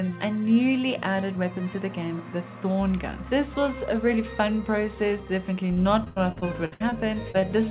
and newly added weapon to the game, the Thorn Gun. This was a really fun process, definitely not what I thought would happen, but this